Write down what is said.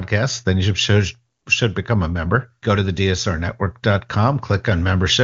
podcasts, then you should, should become a member. Go to the dsrnetwork.com, click on membership.